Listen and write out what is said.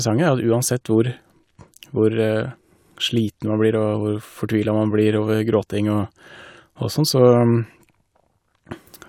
interessante er jo at uansett hvor hvor sliten man blir og hvor fortvila man blir over gråting og og sånn, så